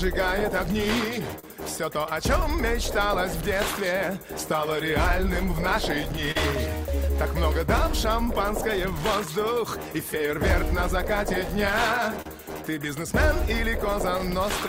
зажигает огни Все то, о чем мечталось в детстве Стало реальным в наши дни Так много дам шампанское в воздух И фейерверк на закате дня ты бизнесмен или коза ностра